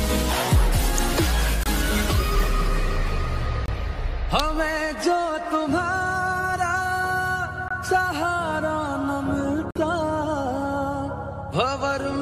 तुम्हारा सहारा न मिलता भवर